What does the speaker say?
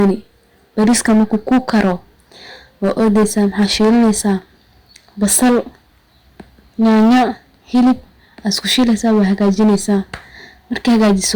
kudari marku kukaro wad ordeysa waxa shilaneysa basal Tanya hilb ayad iskushileysa wad hagajini